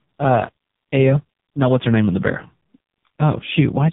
Uh, Ayo. No, what's her name in the bear? Oh shoot! Why'd you